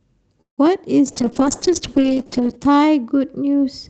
What IS The fastest Way to Thai Good News